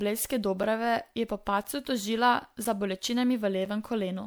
Blejske Dobrave je po padcu tožila za bolečinami v levem kolenu.